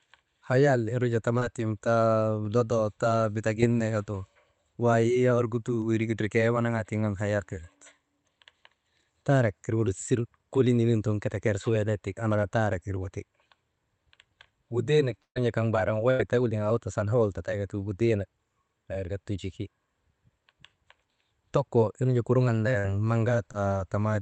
haya irnu jaa tamaatim taa lodoo taa, bitagin nagu dum waayii yak orkutuu tiŋ an hayat nu ti, taarak irgu sirik kolii niniŋtuu nu keteker su eelek tik andaka taarak irgu ti. Wideenak irnu jaa kaŋ mbaar wawayka tegu liŋaagu tasan owol tatayka ti wigidenak aa wirka tujiki, tokkoo irnu jaa kuruŋan ndayan maŋgaa taa tamaatim